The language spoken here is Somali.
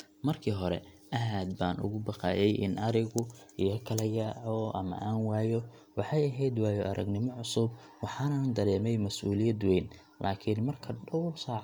Markii hore, aad baan uga baqayay in arigu iga kala yaaco ama aan waayo. Waxay ahayd waayo-aragnimo cusub, waxaanan dareemayay mas’uuliyad weyn. Laakiin marka dhawr